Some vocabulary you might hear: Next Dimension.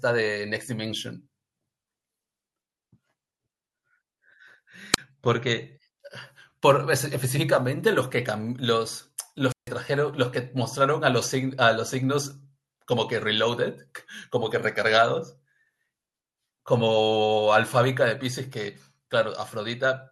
de Next Dimension. Porque por, es- específicamente los que, cam- los, los trajeron, los que mostraron a los, sig- a los signos como que reloaded, como que recargados, como Alfábica de Pisces, que claro, Afrodita